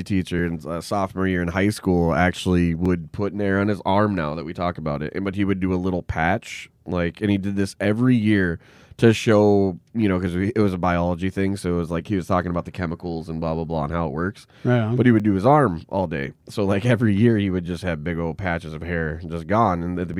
teacher in uh, sophomore year in high school actually would put an air on his arm. Now that we talk about it, and but he would do a little patch like, and he did this every year to show you know because it was a biology thing, so it was like he was talking about the chemicals and blah blah blah and how it works. Yeah. but he would do his arm all day, so like every year he would just have big old patches of hair just gone. And at the